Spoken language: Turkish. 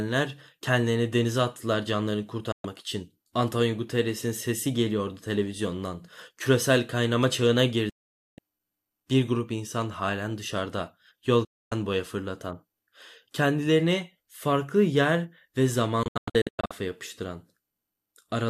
görenler kendilerini denize attılar canlarını kurtarmak için. Antonio Guterres'in sesi geliyordu televizyondan. Küresel kaynama çağına girdik. Bir grup insan halen dışarıda, yol kesen boya fırlatan. Kendilerini farklı yer ve zamanlarda etrafa yapıştıran.